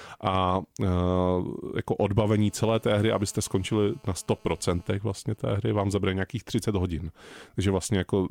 a e, jako odbavení celé té hry, abyste skončili na 100% vlastně té hry, vám zabere nějakých 30 hodin. Takže vlastně jako